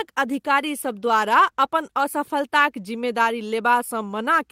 अधिकारी सब द्वारा अपन असफलताक जिम्मेदारी लेबासँ मना